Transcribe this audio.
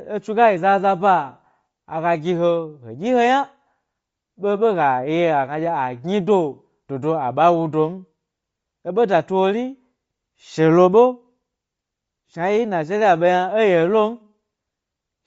etsu ga yi zazaba aga gi he, he ɗyi he yna ɓe ɓe ga yeo agna a gnido dodo aɓa wu don. Eɓe datu wori shdo ɓe: shna yi e nigeria ɓe yna e ye lo m,